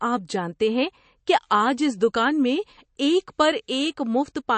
آپ جانتے ہیں کہ آج اس دکان میں ایک پر ایک مفت